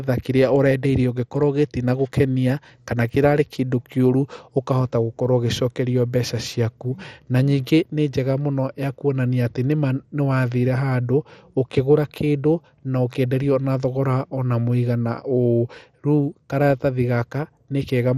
kĩrĩa ũrendeirio gingĩkorwo gĩtinagũkenia kana kĩrarĩ kĩndũ kĩũru ũkahota gũkorwo ũgĩcokerio mbeca ciaku, na nyingĩ nĩ njega mũno ya kuonania nĩwathire handũ ũkĩgũra kĩndũ na ũkĩenderio na thogora ona mũigana ũũ, rĩu karatathi gaka nĩ kega